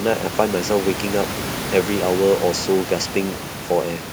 night I found myself waking up every hour or so gasping for air